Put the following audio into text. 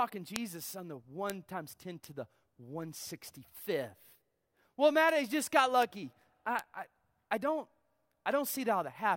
talking Jesus on the 1 times 10 to the 165th. Well, he just got lucky. I, I, I, don't, I don't see how that